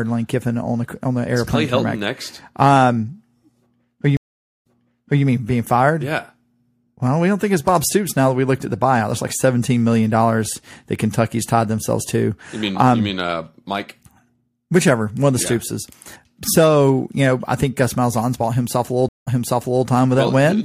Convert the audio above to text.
Lane Kiffin on the on the airplane. Is Clay Helton next. Um, what oh, you mean being fired? Yeah. Well, we don't think it's Bob Stoops now that we looked at the buyout. There's like $17 million that Kentucky's tied themselves to. You mean, um, you mean uh, Mike? Whichever, one of the yeah. Stoopses. So, you know, I think Gus Malzahn's bought himself a little time with well, that win.